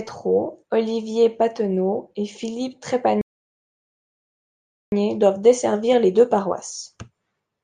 Tétreault, Olivier Patenaude et Philippe Trépanier doivent desservir les deux paroisses.